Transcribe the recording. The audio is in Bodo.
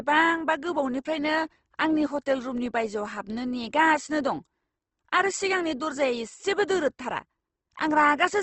बेसेबांबा गोबावनिफ्रायनो आंनि हटेल रुमनि बायजोआव हाबनो नेगासिनो दं, आरो सिगांनि दरजाया इसेबो दोरोदथारा! आं रागासो